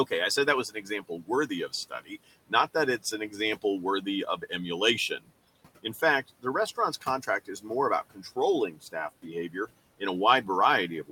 Okay, I said that was an example worthy of study, not that it's an example worthy of emulation. In fact, the restaurant's contract is more about controlling staff behavior in a wide variety of